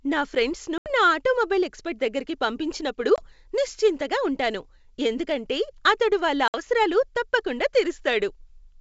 నా ఫ్రెండ్స్ను నా ఆటోమొబైల్ ఎక్స్పర్ట్ దగ్గరకి పంపించినప్పుడు నిశ్చింతగా ఉంటాను ఎందుకంటే అతడు వాళ్ళ అవసరాలు తప్పకుండా తీరుస్తాడు.